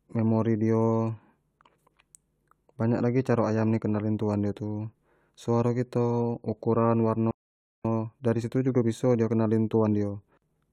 memori dio, banyak lagi caro ayam kenalin tuan nyo tu, suaro kito, ukuran, warno dari situ jugo biso dio kenalin tuan dio,